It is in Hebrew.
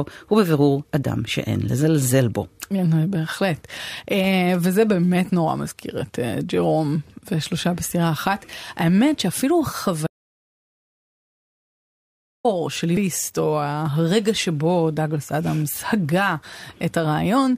הוא בבירור אדם שאין לזלזל בו. בהחלט. אה, וזה באמת נורא מזכיר את אה, ג'רום ושלושה בסירה אחת. האמת שאפילו חוויית, המקור של הטרמפיסט, או הרגע שבו דאגלס אדמס הגה את הרעיון,